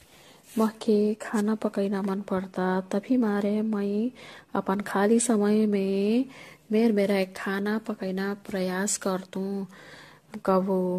मोह्के खाना पकैना मन् पर्ता। तभिमारे मै अपन खाली समयमे मेरमेराइक् खाना पकैना प्रयास कर्तु। कबु